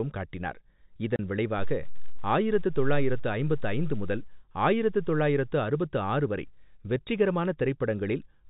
காட்டினார், இதன் விளைவாக ஆயிரத்து தொள்ளாயிரத்து ஐம்பத்து ஐந்து முதல் ஆயிரத்து தொள்ளாயிரத்து அறுபத்து ஆறு வரை வெற்றிகரமான திரைப்படங்களில்